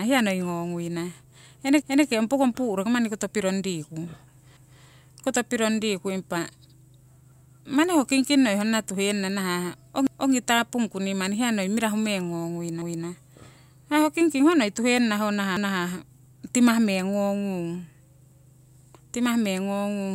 hiya noi ngonguina. Eneke ong pokong puuh roki manni koto pirong riku, koto pirong riku impa, manni ho kingking noi honna tuhennong nahah ongi tapungku, ni manni hiya noi mirahu nonguina. Ai ho kingking ho noi tuhennana hoo nahah tima' meng ngongung, tima' meng ngongung